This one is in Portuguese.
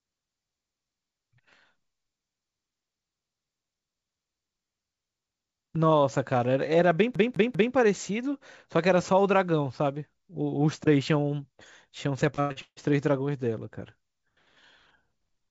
Nossa, cara, era, era bem parecido, só que era só o dragão, sabe? O- os três tinham, um, tinham separadinho os três dragões dela, cara.